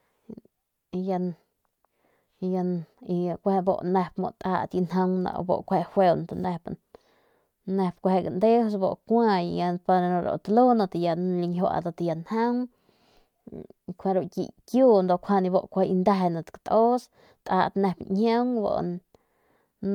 mje ya kueje bu tat njaung nep nau bu stajuent nep bu gandes bu kua pa ru talundat y ya lanjiualat njaung y kjuande biu nku bu kuaju ndejenat katus bu tat nep njiaung bu